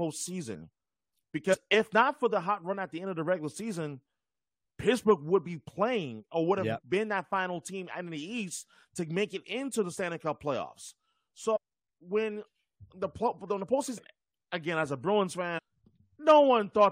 postseason. Because if not for the hot run at the end of the regular season, Pittsburgh would be playing or would have yep. been that final team out in the East to make it into the Stanley Cup playoffs. So when the when the postseason and again as a Bruins fan, no one thought